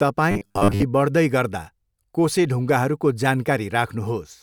तपाईँ अघि बढ्दै गर्दा कोसेढुङ्गाहरूको जानकारी राख्नुहोस्।